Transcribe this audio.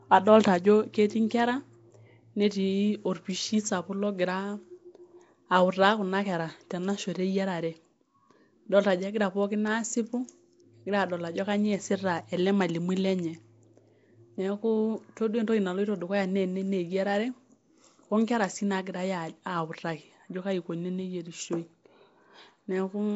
adolta ajo ketii inkera , netii orpishi sapuk logira autaa kuna kera tenashoto eyiarare, idolta ajo egira pookin aasipu , egira adol ajo kainyioo easita ele mwalimui lenye. Niaku todua entoki naloito dukuya tene naa eyiarare onkera sii nagirae autaki ajo kai ikoni teneyierishoi. Neku